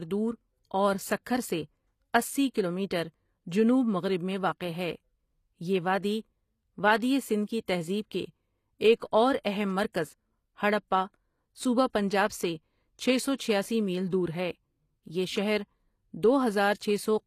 دور اور سکھر سے اسی کلومیٹر جنوب مغرب میں واقع ہے یہ وادی، وادی سندھ کی تہذیب کے ایک اور اہم مرکز ہڑپہ صوبہ پنجاب سے چھ سو چھیاسی میل دور ہے یہ شہر دو ہزار چھ سو